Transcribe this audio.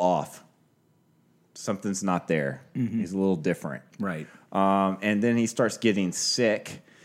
off. Something's not there. Mm-hmm. He's a little different. Right. Um, and then he starts getting sick.